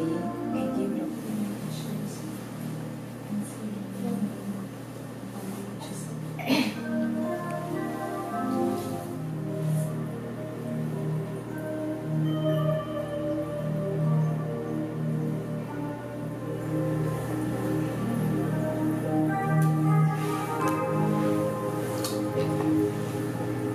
귀 기울여